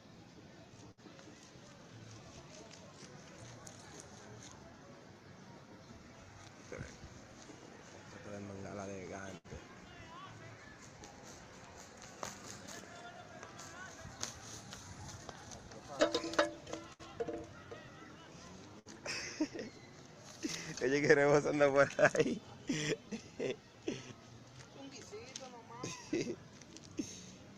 Oye, queremos andar por ahí. Un guisito nomás.